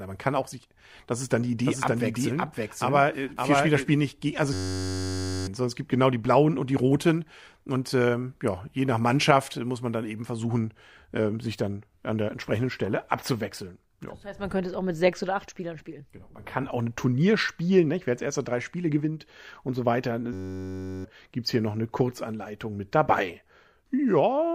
Man kann auch sich, das ist dann die Idee, abwechseln. Aber äh, vier Spieler spielen nicht, also es sondern es gibt genau die blauen und die roten. Und ähm, ja, je nach Mannschaft muss man dann eben versuchen, ähm, sich dann an der entsprechenden Stelle abzuwechseln. Ja. Das heißt, man könnte es auch mit sechs oder acht Spielern spielen. Genau. Man kann auch ein Turnier spielen, ne? wer als erster drei Spiele gewinnt und so weiter. gibt es hier noch eine Kurzanleitung mit dabei. Ja,